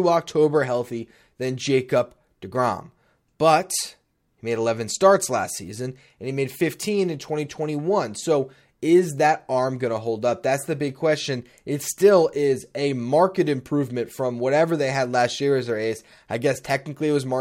October healthy than Jacob DeGrom. But he made 11 starts last season and he made 15 in 2021. So is that arm going to hold up? That's the big question. It still is a market improvement from whatever they had last year as their ace. I guess technically it was